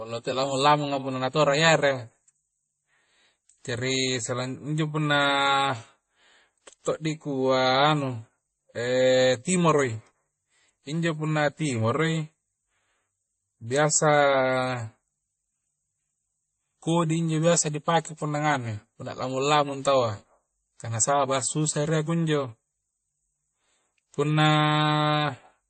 ballo' todo'i lamung-lamunga' punna natoro'i ere' jari' selain injo punna to'di kua' anu timoro'i. injo punna timoro'i biasa, kodi' injo biasa di pakai punna nganui' punna lamung'-lamung tawwa, kah nasaba' assusa' ere'a kunjo punna